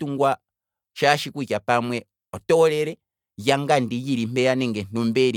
tungwa shaashi kutya pamwe otoolele lyangandi lili mpeya nenge ntumba eli